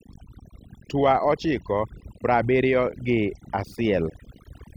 tua ochiko praabirio gi aciel